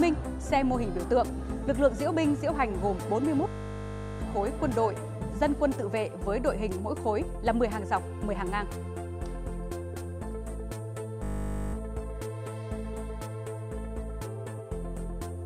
Minh, xe mô hình biểu tượng. Lực lượng diễu binh diễu hành gồm 41 khối quân đội, dân quân tự vệ với đội hình mỗi khối là 10 hàng dọc, 10 hàng ngang.